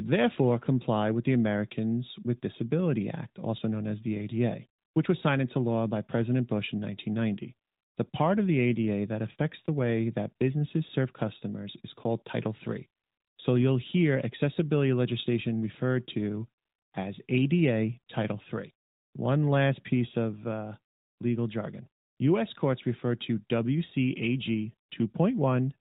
therefore comply with the Americans with Disability Act, also known as the ADA, which was signed into law by President Bush in 1990. The part of the ADA that affects the way that businesses serve customers is called Title III. So you'll hear accessibility legislation referred to as ADA Title III. One last piece of uh, legal jargon. U.S. courts refer to WCAG 2.1